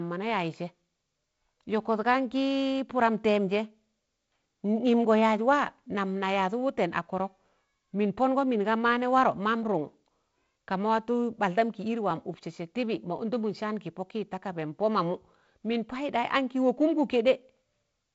mọna yazị sẹ yọkọt gaan pụrram tẹẹm je n yịmgọ yaaj waa nam yadụ wụtẹn a kọrọk mịn pọngọ mịn ga maanị warọ maam rụụṇ kama watụ ɓal ɗam kịịd wam ụksịsẹ ti̱bị ma ọndamụn saan ki̱ pọkị ta kaban pọ mamụ mịn paịɗaị an kị wọkụm gụ kẹɗẹ